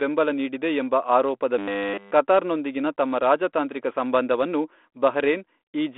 ಬೆಂಬಲ ನೀಡಿದೆ ಎಂಬ ಆರೋಪದ ಮೇಲೆ ಕತಾರ್ನೊಂದಿಗಿನ ತಮ್ಮ ರಾಜತಾಂತ್ರಿಕ ಸಂಬಂಧವನ್ನು ಬಹ್ರೇನ್,